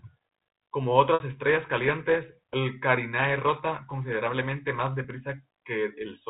Como otras estrellas calientes, I Carinae rota considerablemente más deprisa que el